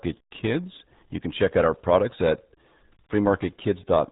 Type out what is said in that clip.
Kids. You can check out our products at freemarketkids.com.